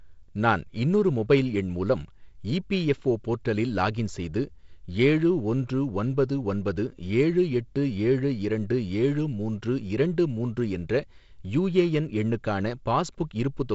நான் இன்னொரு மொபைல் எண் மூலம் இபிஎஃப்ஓ போர்ட்டலில் லாகின் செய்து ஏழு ஒன்று ஒன்பது ஒன்பது ஏழு எட்டு ஏழு இரண்டு ஏழு மூன்று இரண்டு மூன்று என்ற யுஏஎன் எண்ணுக்கான பாஸ்புக் இருப்புத்